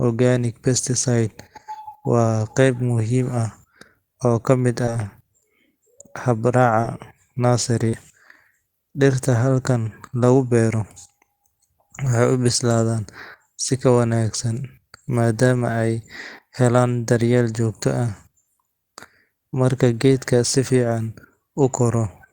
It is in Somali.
organic pesticide waa qayb muhiim ah oo ka mid ah habraaca nursery. Dhirta halkaan lagu beero waxay u bislaadaan si ka wanaagsan maadaama ay helaan daryeel joogto ah. Marka geedka si fiican u koro,